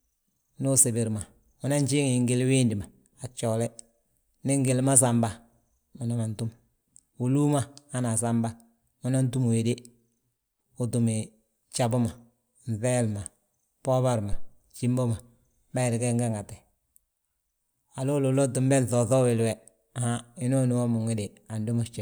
ndu usibir ma, unan jiŋi gili wiindi ma a bjoole. Ndi ngili ma samba, unaman túm, hú lúw ma hana samba, unan túm wéde, utúmi gjabu ma, nŧeeli ma, boobar ma, gjimbo ma bayiri ge nge ŋate. Haloolu ulottin be nŧooŧa uwili we, han hinooni womin wi de andumi